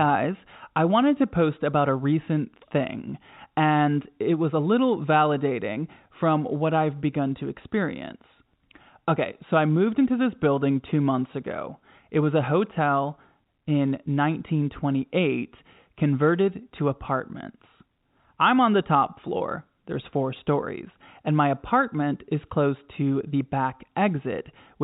guys, I wanted to post about a recent thing, and it was a little validating from what I've begun to experience. Okay, so I moved into this building two months ago. It was a hotel in 1928 converted to apartments. I'm on the top floor. There's four stories, and my apartment is close to the back exit,